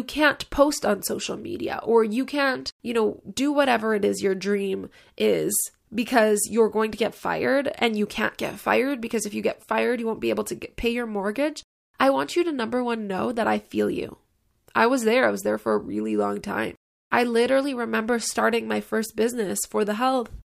can't post on social media or you can't, you know, do whatever it is your dream is because you're going to get fired and you can't get fired because if you get fired, you won't be able to get, pay your mortgage. I want you to number one know that I feel you. I was there, I was there for a really long time. I literally remember starting my first business for the health